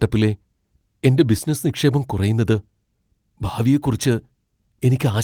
സ്റ്റാർട്ടപ്പിലെ എന്റെ ബിസിനസ്സ് നിക്ഷേപം കുറയുന്നത് ഭാവിയെക്കുറിച്ച് എനിക്ക്